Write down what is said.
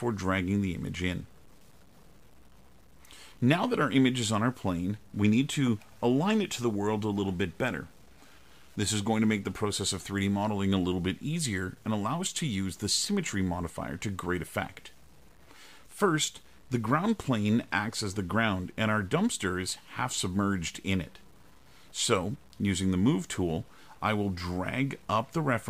dragging the image in. Now that our image is on our plane, we need to align it to the world a little bit better. This is going to make the process of 3D modeling a little bit easier and allow us to use the symmetry modifier to great effect. First, the ground plane acts as the ground and our dumpster is half submerged in it. So, using the move tool, I will drag up the reference